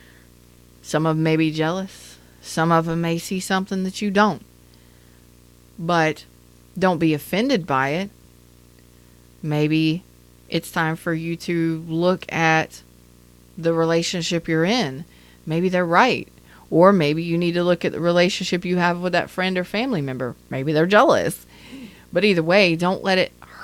some of them may be jealous. Some of them may see something that you don't. But don't be offended by it. Maybe it's time for you to look at the relationship you're in. Maybe they're right. Or maybe you need to look at the relationship you have with that friend or family member. Maybe they're jealous. But either way, don't let it